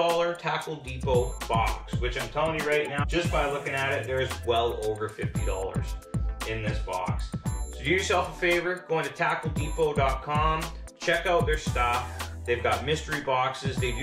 Tackle Depot box, which I'm telling you right now, just by looking at it, there's well over $50 in this box do yourself a favor, go into tackledepot.com, check out their stuff. They've got mystery boxes. They do